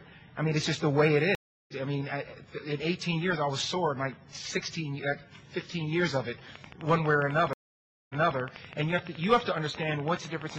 I mean, it's just the way it is. I mean, I, in 18 years, I was sore in 16, uh, 15 years of it, one way or another. And you have to you have to understand what's the difference